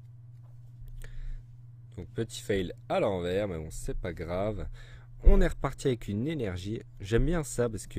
Donc petit fail à l'envers, mais bon, c'est pas grave. On est reparti avec une énergie. J'aime bien ça parce que